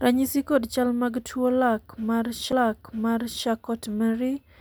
ranyisi kod chal mag tuo lak mar Charcot Marie